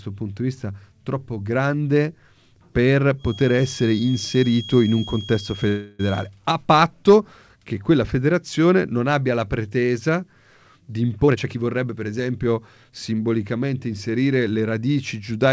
punto di vista troppo grande per poter essere inserito in un contesto federale, a patto che quella federazione non abbia la pretesa di imporre, c'è chi vorrebbe per esempio simbolicamente inserire le radici